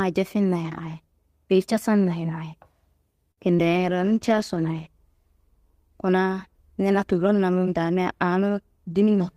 jefinna ye noyi, eyi casanna ye noyi, kinderoncaso noyi. Kuna niyi na tullon namun daamia anum diminna